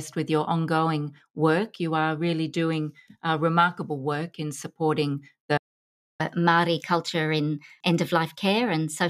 with your ongoing work. You are really doing uh, remarkable work in supporting the Māori culture in end of life care and so